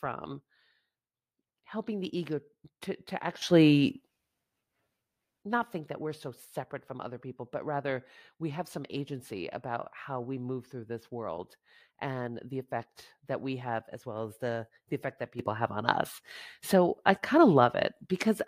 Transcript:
from helping the ego to, to actually not think that we're so separate from other people, but rather we have some agency about how we move through this world and the effect that we have, as well as the, the effect that people have on us. So I kind of love it because